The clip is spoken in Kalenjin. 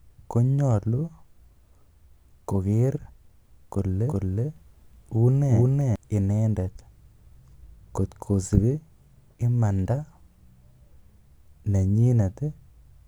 konyolu koger kole une inendet kotkosibi imanda nenyinet